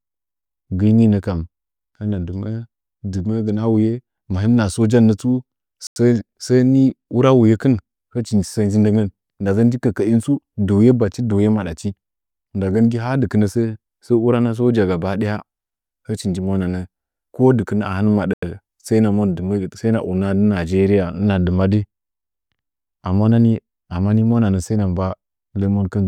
gɨi ninɚ kam hɨna dɨmɚɚ dɨmɚgɨnɚ a wuye mahin, naha sojan nɚtsuu sɚni ura wuyeki hɨchi nji sɚ nji ndɚngɚn ndagɚn nji kɚkɚin tsuu duye bachi duye maɗachi ndagɚn gi ha dɨkɨnɚ sɚ wurana soja gaba daya hɨch nji mwananɚ ko dɨkɨnɚ ahin mɨ madɚ sai na una nigena hina dɨmadɨ a mwani mwaunanɚ sai na mbawa lebwal